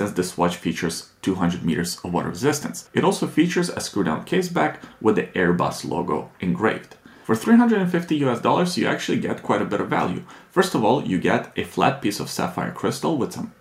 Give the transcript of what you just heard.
this watch features 200 meters of water resistance. It also features a screw-down case back with the Erebus logo engraved. For 350 US dollars, you actually get quite a bit of value. First of all, you get a flat piece of sapphire crystal with some